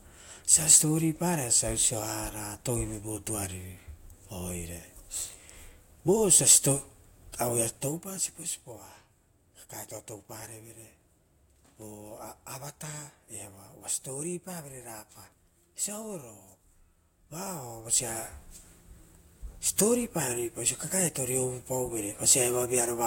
siposipo paa osia tauive vo tuariri. Vo osia toupai. Siposipoa kakaeto touparevere vo avata uva siposi popai vere rerapa auro vao osia siposipo paivere osio kakae to ie ouvupauvere, uva vearo va